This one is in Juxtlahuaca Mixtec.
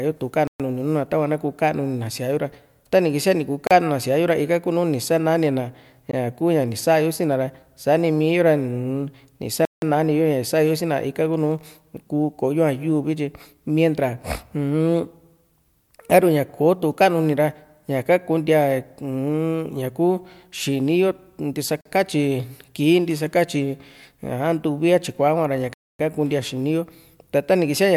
yo tukanuni na tava na kokanuni na síaayo ra tani kísia ni ku´kanuni na síayoo ra ika kuunu ni sanani na ñaku ña ni sa´a yo sina ra sa´ni mii yo ra u-n isanani yo ña nisayo sii na ika ku´nú ku koo´yo ña yuvi tyi mientra uu-n Aa´ruña kò´o tukanu ni ra ñaka kuntía uu-m ñaku xini yo ntisakatyi kii ntisakatyi a ntuvi a tyíkua hua ra ñaka kuntí a xini yo tata ni kísia